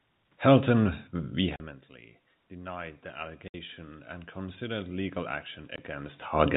Helton vehemently denied the allegation and considered legal action against Hagin.